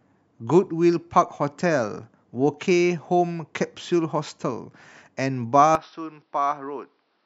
Goodwood Park Hotel Woke Home Capsule Hostel and Bah Soon Pah Road